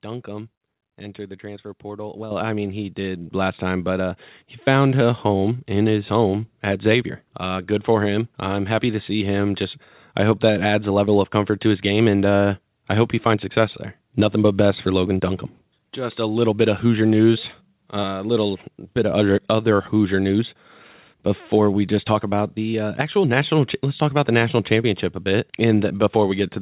Duncombe enter the transfer portal. Well, I mean, he did last time, but uh, he found a home in his home at Xavier. Uh, good for him. I'm happy to see him. Just I hope that adds a level of comfort to his game, and uh, I hope he finds success there. Nothing but best for Logan Duncombe. Just a little bit of Hoosier news. A uh, little bit of other, other Hoosier news before we just talk about the uh, actual national. Cha- let's talk about the national championship a bit, and before we get to